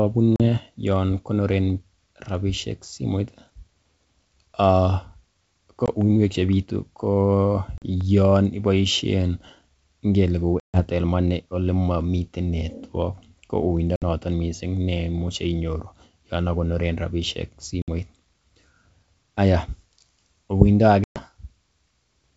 abune yon konoren rabisiek simoit ko uinwek chebitu koyon iboisien ngele kou Aitel MOney ole momiten network kouiy inonoto mising memuche inyoru yon okoneren rabishek simoit. Aiyah uindo age,